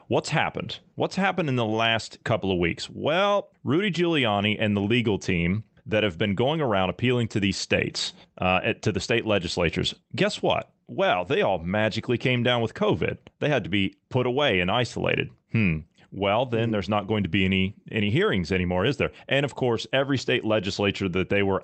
what's happened? What's happened in the last couple of weeks? Well, Rudy Giuliani and the legal team that have been going around appealing to these states, uh, to the state legislatures. Guess what? Well, they all magically came down with COVID. They had to be put away and isolated. Hmm well, then mm-hmm. there's not going to be any any hearings anymore, is there? And of course, every state legislature that they were